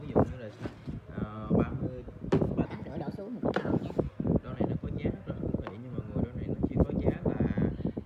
Ví dụ như là size uh, 30, 38 rưỡi đổ xuống thì cũng còn nha